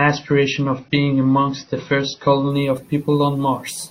aspiration of being amongst the first colony of people on Mars.